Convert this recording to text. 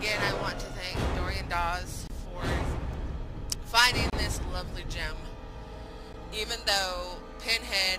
again, I want to thank Dorian Dawes for finding this lovely gem. Even though Pinhead